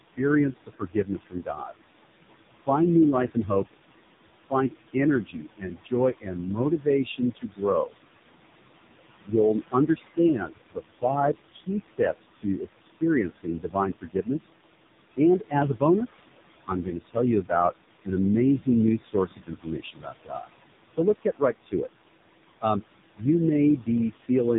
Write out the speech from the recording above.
experience the forgiveness from God, find new life and hope, find energy and joy and motivation to grow. You'll understand the five key steps to experiencing divine forgiveness. And as a bonus, I'm going to tell you about an amazing new source of information about God. So let's get right to it. Um, you may be feeling